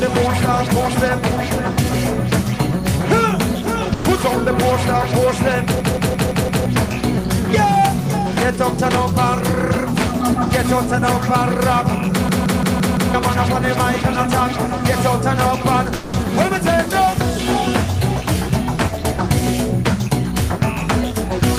the post post portion. Put on the post post portion. Yeah. Get up, turn up, and get up, turn up, and your man up on the mic and attack, get up, turn up, and when we turn up.